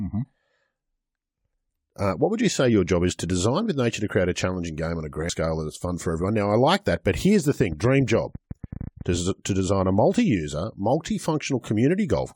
Mm-hmm. Uh, what would you say your job is to design with nature to create a challenging game on a grand scale that is fun for everyone? Now, I like that, but here's the thing dream job to, to design a multi user, multifunctional community golf